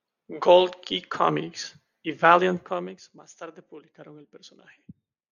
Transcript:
Gold Key Comics y Valiant Comics más tarde publicaron el personaje.